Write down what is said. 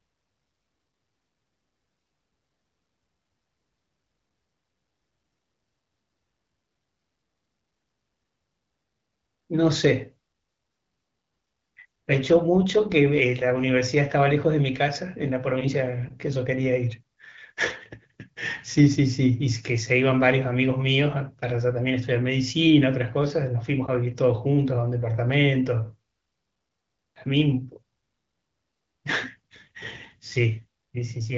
No sé, me echó mucho que eh, la universidad estaba lejos de mi casa, en la provincia que yo quería ir. Sí, sí, sí. Y que se iban varios amigos míos a- para allá también estudiar medicina, otras cosas. Nos fuimos a vivir todos juntos a un departamento. A mí, sí, sí, sí, sí.